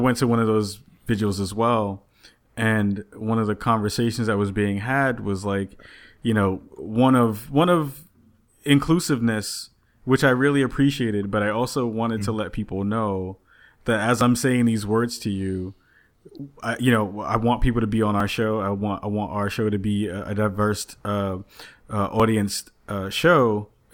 went to one of those vigils as well. And one of the conversations that was being had was like, you know, one of one of inclusiveness, which I really appreciated, but I also wanted mm-hmm. to let people know that as I'm saying these words to you, I, you know, I want people to be on our show. I want I want our show to be a, a diverse uh, uh, audience uh, show,